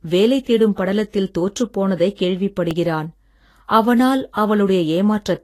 வேலை தேடும் படலத்தில் தோற்றுப் போனதை கேள்விப் படுகிறான். அவனால் அவளுடைய ஏமாற்றத்தை